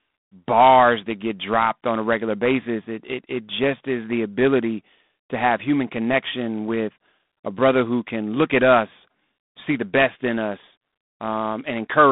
bars that get dropped on a regular basis. It, it, it just is the ability to have human connection with a brother who can look at us, see the best in us, um, and encourage